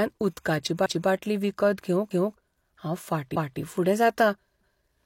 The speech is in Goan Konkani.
उदकाची बाटली विकती घेवंक हांव फाटीं फुडें जातां,